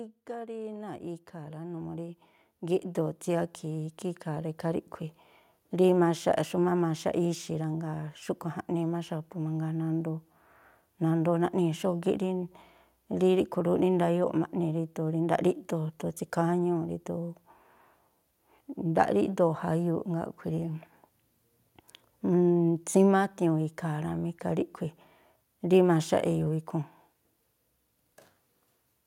rígá rí náa̱ꞌ ikhaa̱ rá numuu rí gíꞌdoo̱ tsiakhi̱i̱ ikhí ikhaa̱ rá. Ikhaa ríꞌkhui̱ rí maxaꞌ xúmá maxaꞌ ixi̱ rá, ngáa̱ xúꞌkhui̱ jaꞌnii má xa̱bu̱ mangaa nandoo, nandoo naꞌnii̱ xógíꞌ rí ríꞌkhui̱ rúꞌ rí ndayóo̱ꞌ ma̱ꞌnii̱ rído̱o̱ rí nda̱a̱ꞌ rí iꞌdo̱o̱, ndo̱o̱ tsíkháñúu̱ rído̱o̱, nda̱a̱ꞌ rí iꞌdoo̱ jayuuꞌ, jngáa̱ a̱ꞌkhui̱ rí tsímáá a̱tiuu̱n ikhaa̱ rá mí. Ikhaa ríꞌkhui̱ rí maxaꞌ e̱yo̱o̱ ikhúún.